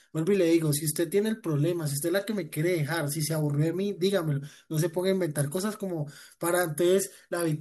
Vuelvo y le digo, si usted tiene el problema, si usted es la que me quiere dejar, si se aburrió de mí, dígamelo. No se ponga a inventar cosas como para antes la